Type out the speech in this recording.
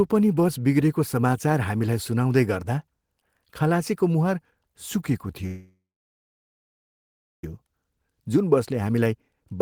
पनि बस बिग्रेको समाचार हामीलाई सुनाउँदै गर्दा खलासीको मुहार सुकेको थियो, जुन बसले हामीलाई